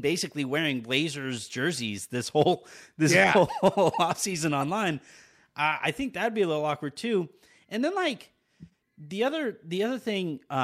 basically wearing Blazers jerseys this whole this yeah. whole, off season online. Uh, I think that'd be a little awkward too. And then like the other the other thing,